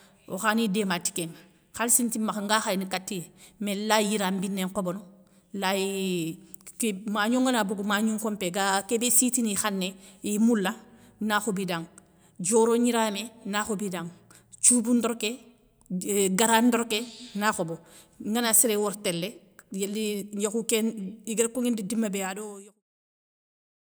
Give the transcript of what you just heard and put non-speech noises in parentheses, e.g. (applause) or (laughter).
okhani déma ti kénŋa, khalissi nti makha nga khayni katiya, mais lay yiran mbiné nkhobono, lay (hesitation) magno ngana bogou magnoun nkompé ga kébé sitini i khané, iy moula, na khobidanŋa. Dioro gniramé, na khobi danŋa, thioubou ndoloké euuh gara ndoloké na khobo, ngana séré wori télé yéli yokhou kén igar konŋi nda dima bé ado yokhou ké nakha laté nguéni